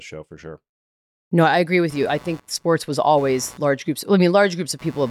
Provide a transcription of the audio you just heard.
show for sure. No, I agree with you. I think sports was always large groups. I mean, large groups of people have